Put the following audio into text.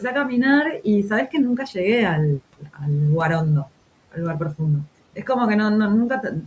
a caminar y sabes que nunca llegué al, al lugar hondo, al lugar profundo. Es como que no, no- nunca te-